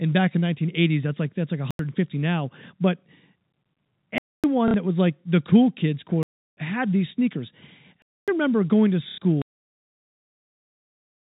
and back in nineteen eighties, that's like that's like one hundred and fifty now. But everyone that was like the cool kids, quote had these sneakers, can remember going to school, time